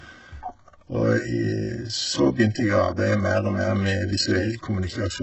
Og i så begynte jeg å arbeide mer og mer med visuell kommunikasjon.